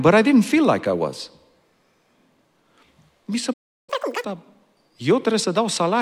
but I didn't feel like I was. Mi se părea cum, gata, eu trebuie să dau salarii